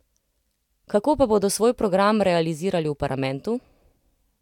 Kako pa bodo svoj program realizirali v parlamentu?